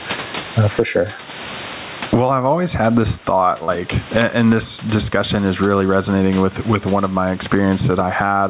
uh, for sure well, I've always had this thought, like, and this discussion is really resonating with with one of my experience that I had